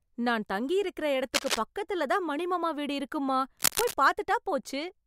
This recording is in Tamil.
நான் தங்கியிருக்கற இடத்துக்கு பக்கத்துலதான் மணி மாமா வீடு இருக்குமா. போய்ப் பார்த்துட்டாப் போச்சு!